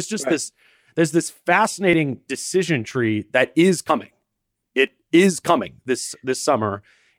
just right. this there's this fascinating decision tree that is coming. It is coming this this summer.